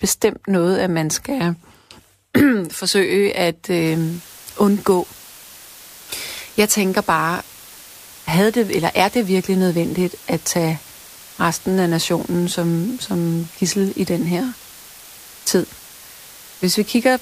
bestemt noget, at man skal forsøge at øh, undgå. Jeg tænker bare, havde det, eller er det virkelig nødvendigt at tage resten af nationen som, som gissel i den her tid? Hvis vi kigger